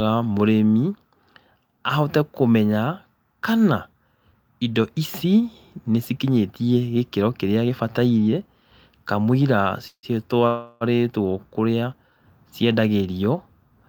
mũrĩmi ahote kũmenya kana indo ici nĩ cikinyĩtie gĩkĩro kĩrĩa gĩbataire kamũira citwarĩtwo kũrĩa ciendagĩrio